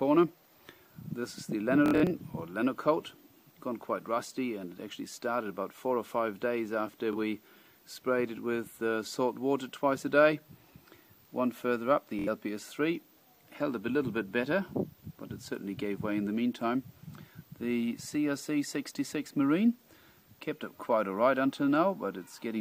corner, this is the lanolin or Lanocote, gone quite rusty and it actually started about four or five days after we sprayed it with uh, salt water twice a day. One further up, the LPS3, held up a little bit better, but it certainly gave way in the meantime. The CRC66 Marine kept up quite alright until now, but it's getting